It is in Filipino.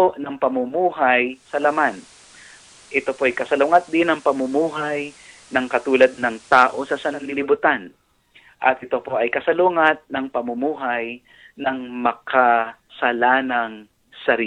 po ng pamumuhay sa laman. Ito po ay kasalungat din ng pamumuhay ng katulad ng tao sa sanlibutan. At ito po ay kasalungat ng pamumuhay ng maka makasalanang